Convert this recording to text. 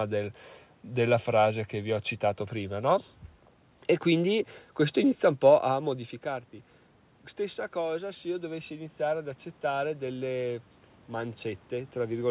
del, della frase che vi ho citato prima, no? E quindi questo inizia un po' a modificarti. Stessa cosa se io dovessi iniziare ad accettare delle mancette, tra